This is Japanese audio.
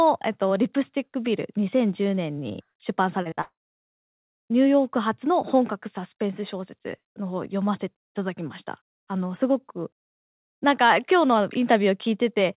も、えっと、リップスティックビル2010年に出版されたニューヨーク発の本格サスペンス小説の方を読ませていただきました。あの、すごく、なんか今日のインタビューを聞いてて、